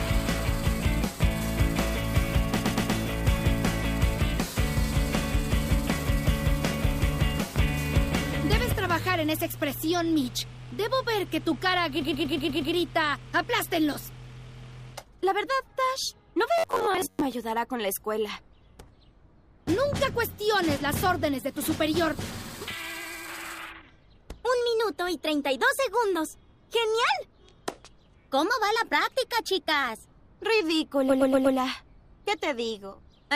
Debes trabajar en esa expresión, Mitch. Debo ver que tu cara grita, aplástenlos. La verdad, Tash, no veo cómo esto me ayudará con la escuela. Nunca cuestiones las órdenes de tu superior minuto y 32 segundos. ¡Genial! ¿Cómo va la práctica, chicas? Ridícula. ¿Qué te digo? Al